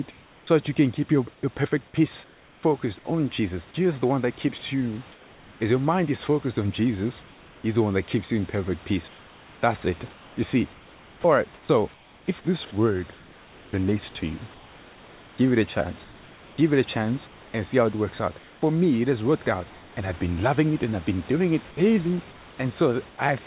it so that you can keep your, your perfect peace focused on Jesus. Jesus is the one that keeps you, as your mind is focused on Jesus, He's the one that keeps you in perfect peace. That's it. You see, all right, so if this word relates to you, give it a chance. Give it a chance and see how it works out. For me, it has worked out and I've been loving it and I've been doing it daily. And so I